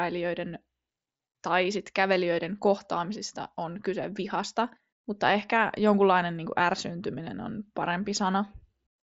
pyöräilijöiden tai sitten kävelijöiden kohtaamisista on kyse vihasta, mutta ehkä jonkunlainen niin kuin ärsyntyminen on parempi sana.